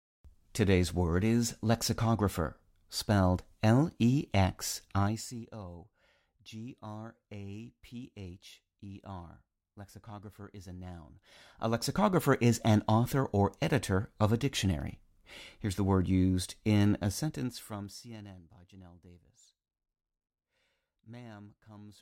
Today's word is lexicographer, spelled L-E-X-I-C-O-G-R-A-P-H-E-R. Lexicographer is a noun. A lexicographer is an author or editor of a dictionary. Here's the word used in a sentence from CNN by Janelle Davis. Ma'am comes